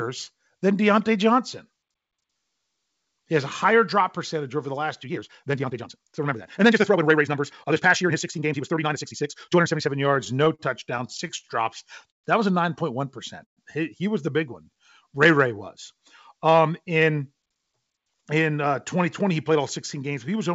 years than Diontae Johnson. He has a higher drop percentage over the last two years than Diontae Johnson. So remember that. And then just to throw in Ray Ray's numbers, uh, this past year in his 16 games, he was 39 to 66, 277 yards, no touchdowns, six drops. That was a 9.1%. He, he was the big one. Ray Ray was. Um, in in uh, 2020 he played all 16 games but he was